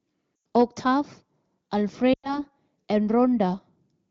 Octave Alfreda and Ronda